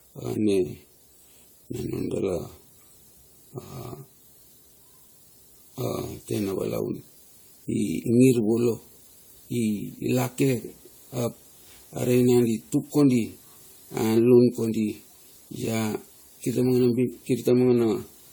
na nundala tena valaun ingir volo, ilake ap arei langadi tuk kondi alun kondi kirta mangana